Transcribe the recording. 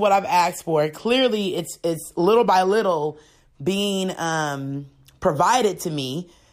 what I've asked for. Clearly, it's it's little by little being um, provided to me,